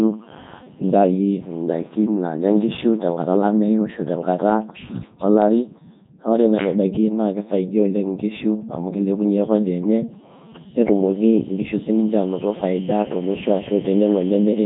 indaikin naanya inkishu tenkata olameyu ashu tenkata olari naa ore nana daiki naa kisaidia oleng inkishu amu kilepunyie value enye netumoki inkishu sininche anoto faida tolosho ashu tenelo nemiri